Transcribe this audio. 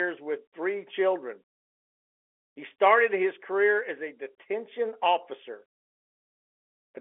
years with three children. He started his career as a detention officer, a